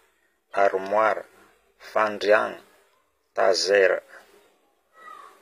aromoara, fandriagna, tazera